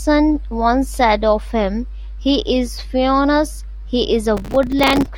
once said of him: 'He is Faunus, he is a woodland